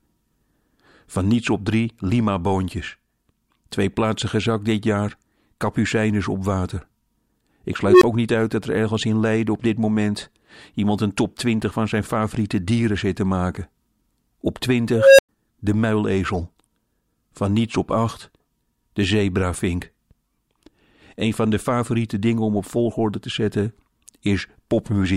Van niets op drie Lima-boontjes. Twee plaatsen gezakt dit jaar, kapucijnes op water. Ik sluit ook niet uit dat er ergens in Leiden op dit moment iemand een top 20 van zijn favoriete dieren zit te maken. Op 20 de muilezel. Van niets op 8 de zebravink. Een van de favoriete dingen om op volgorde te zetten is popmuziek.